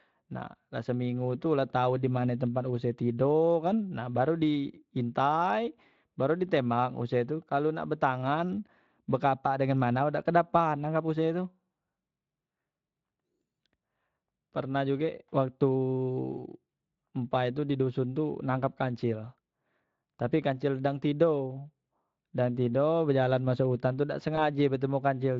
na la seminggu tu la tau dimane tempat use tido kan, nah baru di intai baru di tembak use tu, kalu nak betangan bekapak dengan manau dak kan dapat nangkep use tu pernah juge waktu empai tu di doson tu nangkap kancil, tapi kancil sedang tido, sedang tido bejalan masuk utan tu dak sengaje betemu kancil